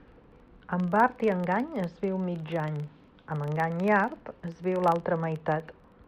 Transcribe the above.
Amb art i engany, es viu mig any; amb engany i art, es viu l'altra meitat.